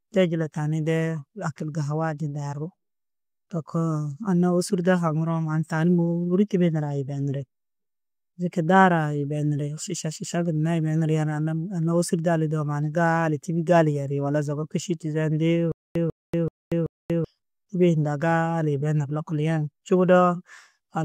te jiladu tani dee lakîn gahua-ã de daarú to koo uũ. Anna ôsurda haŋuroo mannu tani môori tîbe nurã yibeniri. Zeke daarã yibeniri, šiša šiša gunna yibenuru yerã anna, anna ôsurda lidoo mannu gaali tîbi gali yeri wala zogo kiši čizendi Tîbi hundã gaali yibenuru lôko yeru čubudoo